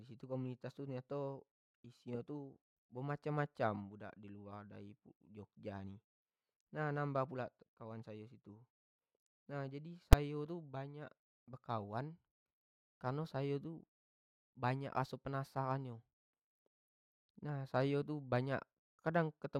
ternyato komunitas itu isi nyo bemacam-macam budak diluar dari jogja ni, nah nambah pula kawan sayo situ, nah sayo ko banyak nambah bekawan kareno sayo tu banyak raso penasaran nyo, nah sayo tu banyak terkadang etemu